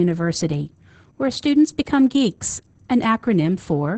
University, where students become geeks, an acronym for